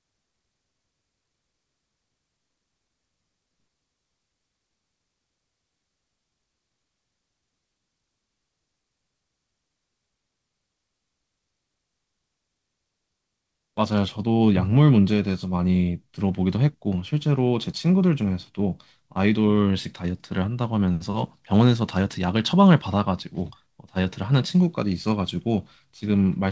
맞아요. 저도 약물 문제에 대해서 많이 들어보기도 했고, 실제로 제 친구들 중에서도 아이돌식 다이어트를 한다고 하면서 병원에서 다이어트 약을 처방을 받아가지고 어, 다이어트를 하는 친구까지 있어가지고 지금